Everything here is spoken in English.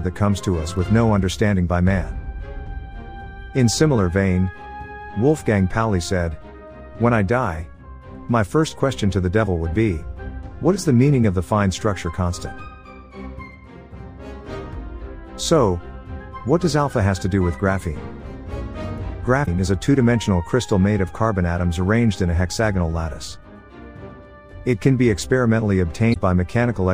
that comes to us with no understanding by man. In similar vein, Wolfgang Pauli said, When I die, my first question to the devil would be, what is the meaning of the fine structure constant? So, what does alpha has to do with graphene? Graphene is a two-dimensional crystal made of carbon atoms arranged in a hexagonal lattice. It can be experimentally obtained by mechanical